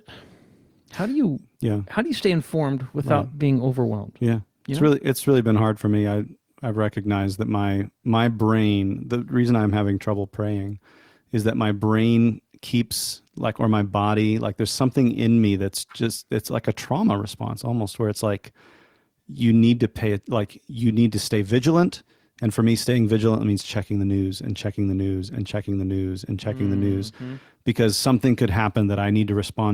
How do you? Yeah. How do you stay informed without right. being overwhelmed? Yeah. You it's know? really it's really been hard for me. I I've recognized that my my brain, the reason I'm having trouble praying is that my brain keeps like or my body, like there's something in me that's just it's like a trauma response almost where it's like you need to pay it, like you need to stay vigilant. And for me, staying vigilant means checking the news and checking the news and checking the news and checking mm-hmm. the news mm-hmm. because something could happen that I need to respond